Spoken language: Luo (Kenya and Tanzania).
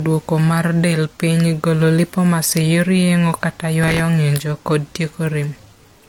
dwoko mar del piny; golo lipomas e yor yeng'o kata ywayo ng'injo; kod tieko rem.